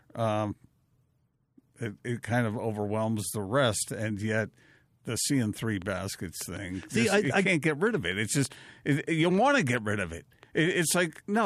Um, it, it kind of overwhelms the rest, and yet the C and three baskets thing. See, just, I, I, can't get rid of it. It's just it, you want to get rid of it. it. It's like no,